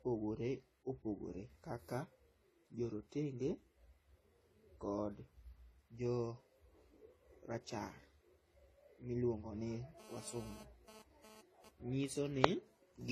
opogore opogore kaka jorotenge kod jorachar miluongo ni wasungu nyisoni